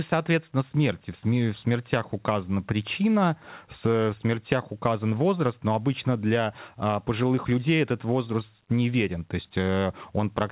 и, соответственно, смерти. В, см- в смертях указана причина, в, в смертях указан возраст, но обычно для э, пожилых людей этот возраст неверен. То есть э, он